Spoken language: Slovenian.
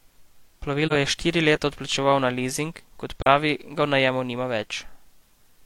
Plovilo je štiri leta odplačeval na lizing, kot pravi, ga v najemu nima več.